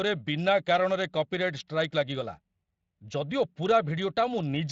ବିନା କାରଣରେ copyright strike ଲାଗିଗଲା । ଯଦିଓ ପୁରା ଭିଡିଓଟା ମୁଁ ନିଜେ